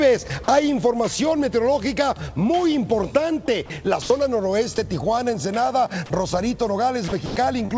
hay información meteorológica muy importante. La zona noroeste, Tijuana, Ensenada, Rosarito, Nogales, Mexicali,